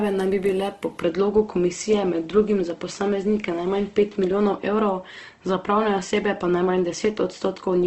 naj bi bile po predlogu komisije med drugim za posameznike najmanj pet milijonov evrov, za pravne osebe pa najmanj deset odstotkov